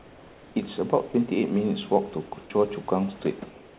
it's about twenty eight minutes' walk to Choa Chu Kang Street